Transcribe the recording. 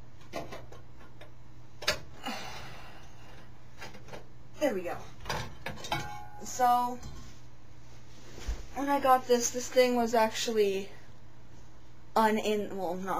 There we go. So, when I got this, this thing was actually un in, well, not